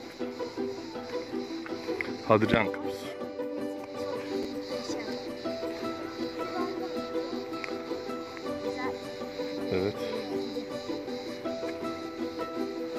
Hadrian kapısı. Evet.